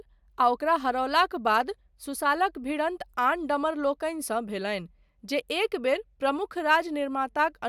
आ ओकरा हरओलाक बाद सुसालक भिड़न्त आन डमरलोकनिसँ भेलनि जे एक बेर प्रमुख राज निर्माताक